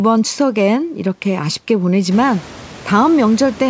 이번 추석엔 이렇게 아쉽게 보내지만 다음 명절 땐